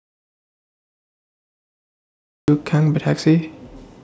Chu Kang By Taxi